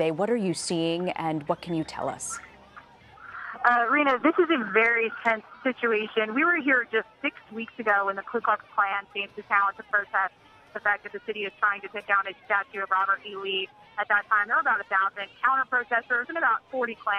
What are you seeing and what can you tell us? Uh, Reena, this is a very tense situation. We were here just six weeks ago when the Ku Klux Klan came to town to protest the fact that the city is trying to take down a statue of Robert E. Lee. At that time, there were about a thousand counter protesters and about 40